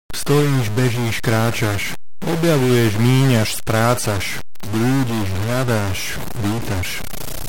Stojíš, bežíš, kráčaš, objavuješ, míňaš, strácaš, blúdiš, hľadáš, vítaš.